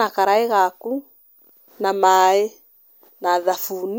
na karaĩ gaku, na maĩ, na thabuni,